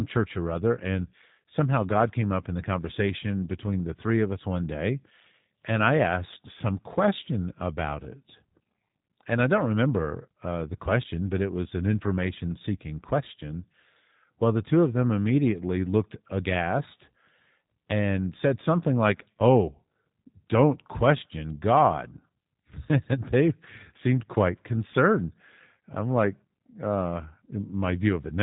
church or other, and somehow God came up in the conversation between the three of us one day, and I asked some question about it and I don't remember uh, the question, but it was an information seeking question. Well, the two of them immediately looked aghast and said something like, Oh, don't question God. and they seemed quite concerned. I'm like, uh, my view of it